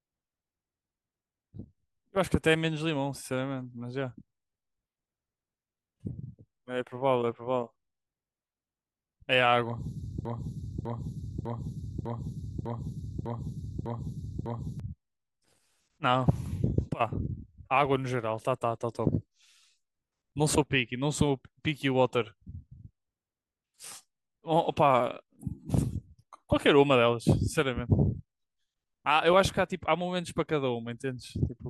Eu acho que até é menos limão, sinceramente, mas já. É é provável, é provável. É água. Não, pá. Água no geral, tá, tá, tá top. Não sou picky, não sou picky water. Oh, Opa, qualquer uma delas, sinceramente. Ah, eu acho que há, tipo, há momentos para cada uma, entendes? Tipo,